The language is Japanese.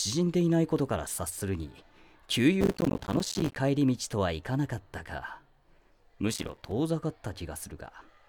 縮んでいないことから察するに旧友との楽しい帰り道とはいかなかったかむしろ遠ざかった気がするが